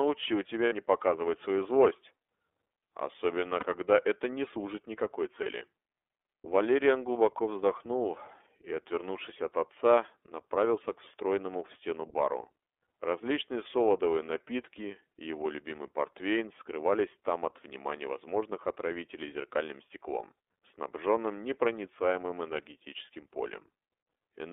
научил тебя не показывать свою злость, особенно когда это не служит никакой цели». Валериан глубоко вздохнул, — и, отвернувшись от отца, направился к встроенному в стену бару. Различные солодовые напитки и его любимый портвейн скрывались там от внимания возможных отравителей зеркальным стеклом, снабженным непроницаемым энергетическим полем.